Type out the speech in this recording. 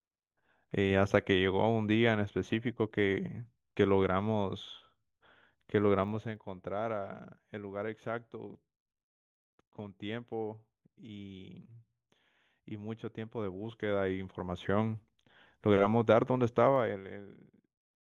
eh, hasta que llegó un día en específico que, que logramos que logramos encontrar a- el lugar exacto con tiempo y, y mucho tiempo de búsqueda e información, logramos dar dónde estaba el, el-